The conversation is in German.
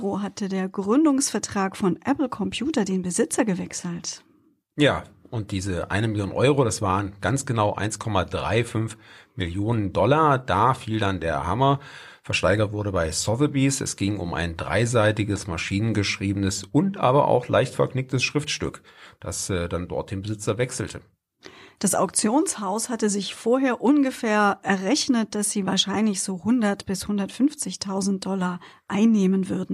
hatte der Gründungsvertrag von Apple Computer den Besitzer gewechselt. Ja, und diese eine Million Euro, das waren ganz genau 1,35 Millionen Dollar. Da fiel dann der Hammer. Versteigert wurde bei Sotheby's. Es ging um ein dreiseitiges, maschinengeschriebenes und aber auch leicht verknicktes Schriftstück, das äh, dann dort den Besitzer wechselte. Das Auktionshaus hatte sich vorher ungefähr errechnet, dass sie wahrscheinlich so 100 bis 150.000 Dollar einnehmen würden